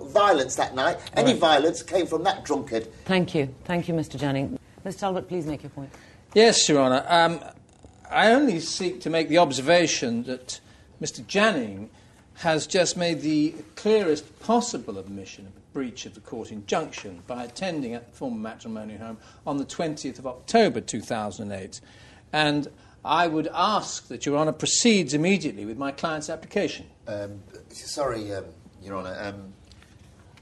violence that night. Any right. violence came from that drunkard. Thank you. Thank you, Mr Janning. Mr Talbot, please make your point. Yes, Your Honour. Um, I only seek to make the observation that Mr. Janning has just made the clearest possible admission of a breach of the court injunction by attending at the former matrimonial home on the 20th of October 2008. And I would ask that Your Honour proceeds immediately with my client's application. Um, sorry, um, Your Honour. Um,